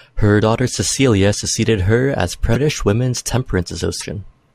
Her daughter Cecilia succeeded her as president British Women's Temperance Association.